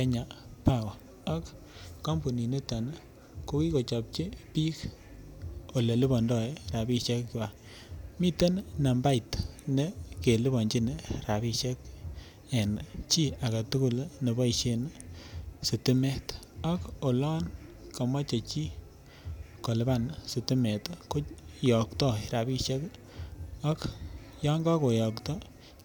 Kenya power ak kampuninito ko kokichopchi bik Ole lipondoi rabisiek kwak miten nambait ne kelibonchin rabisiek en chi age tugul ne boisien sitimet ak olon komoche chi kolipan sitimet koyokto rabisiek ak olon koyokto